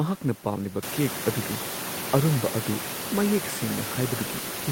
ꯃꯍꯥꯛꯅ ꯄꯥꯝꯂꯤꯕ ꯀꯦꯛ ꯑꯗꯨꯒꯤ ꯑꯔꯨꯝꯕ ꯑꯗꯨ ꯃꯌꯦꯛ ꯁꯦꯡꯅ ꯍꯥꯏꯕꯗꯒꯤ